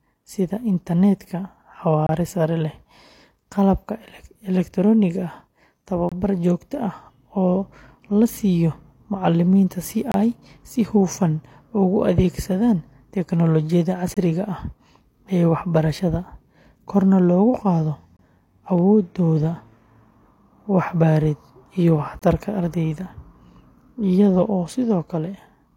sida internetka xawaare sare leh, qalabka elektarooniga ah, tababar joogto ah oo la siiyo macallimiinta si ay si hufan ugu adeegsadaan tiknoolajiyadda casriga ah ee waxbarashada, korna loogu qaado awooddooda waxbarid iyo waxtarka ardayda, iyadoo sidoo kale